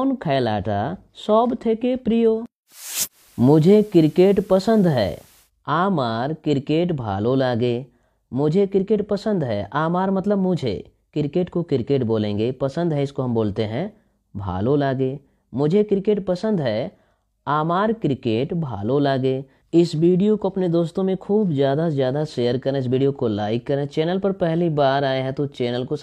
खैलाटा सब थे के प्रियो मुझे क्रिकेट पसंद है आमार क्रिकेट भालो लागे मुझे क्रिकेट पसंद है आमार मतलब मुझे क्रिकेट को क्रिकेट बोलेंगे पसंद है इसको हम बोलते हैं भालो लागे मुझे क्रिकेट पसंद है आमार क्रिकेट भालो लागे इस वीडियो को अपने दोस्तों में खूब ज़्यादा से ज़्यादा शेयर करें इस वीडियो को लाइक करें चैनल पर पहली बार आए हैं तो चैनल को